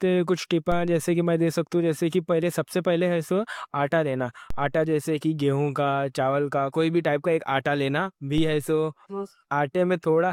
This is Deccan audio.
کچھ ٹِپا جیسے کہ میں دے سکتا ہوں۔ سب سے پہلے آٹا لینا، آٹا جیسے کہ گہوں کا، چاول کا، کوئی بھی ٹائپ کا آٹا لینا۔ آٹے میں تھوڑا